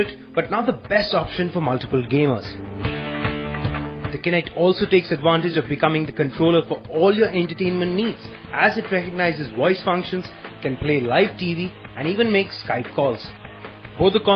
but not the best option for multiple gamers. The Kinect also takes advantage of becoming the controller for all your entertainment needs as it recognizes voice functions, can play live TV and even make Skype calls. Both the